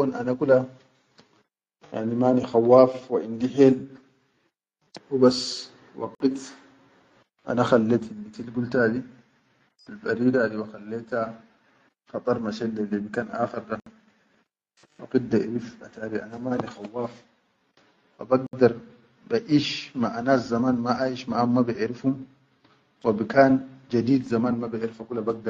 kon ana kula yani mani khauwaf haw indi hel hubas waqit ana hallet hillti gulta di, al barida di ba halleta khadar mashet le bikan akhar da waqit da ʼerif atariana mani khauwaf haw bagdar ba ish maʼanas zaman ma aish maʼa hum ma baʼerifum wa bikan jadid zaman ma baʼerfa kula bagdar